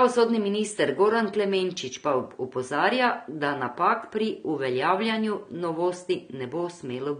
Pravosodni minister Goran Klemenčič pa opozarja, da napak pri uveljavljanju novosti ne bo smelo